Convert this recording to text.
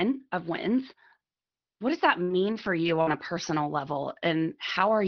of WINS. What does that mean for you on a personal level? And how are